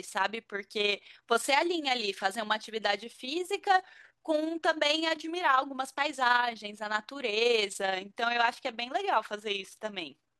sabe? Porque você alinha ali fazer uma atividade física com também admirar algumas paisagens, a natureza. Então eu acho que é bem legal fazer isso também.